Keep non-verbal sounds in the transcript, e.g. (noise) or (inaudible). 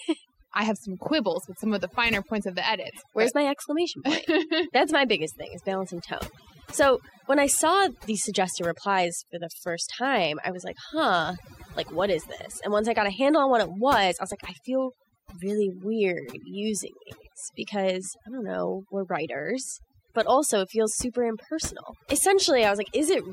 I have some quibbles with some of the finer points of the edits. Where's but- my exclamation point? (laughs) That's my biggest thing is balancing tone. So when I saw these suggested replies for the first time, I was like, huh, like what is this? And once I got a handle on what it was, I was like, I feel really weird using these because I don't know, we're writers but also it feels super impersonal. Essentially, I was like, is it